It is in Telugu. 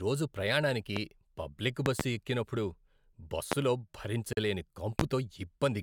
రోజు ప్రయాణానికి పబ్లిక్ బస్సు ఎక్కినప్పుడు బస్సులో భరించలేని కంపుతో ఇబ్బందిగా